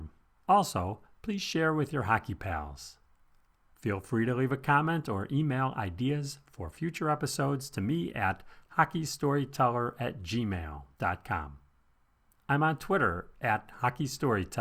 Also, please share with your hockey pals. Feel free to leave a comment or email ideas for future episodes to me at hockeystoryteller at gmail.com. I'm on Twitter at hockeystorytell,